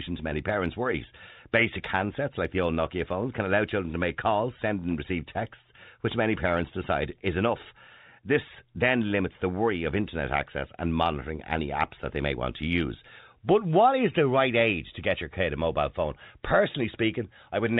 to many parents' worries. Basic handsets, like the old Nokia phones, can allow children to make calls, send and receive texts, which many parents decide is enough. This then limits the worry of internet access and monitoring any apps that they may want to use. But what is the right age to get your kid a mobile phone? Personally speaking, I would